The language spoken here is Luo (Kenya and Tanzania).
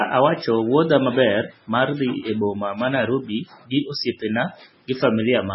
awacho wuodha maber mar dhi e boma ma Nairobi gi osiepena gi familia